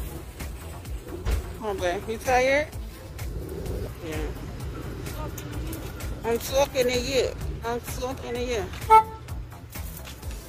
Come on, babe. You tired? Yeah. I'm talking to you. I'm talking to you.